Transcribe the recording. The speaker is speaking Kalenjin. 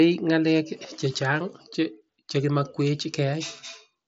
ngalek chechang che kimakwech keyai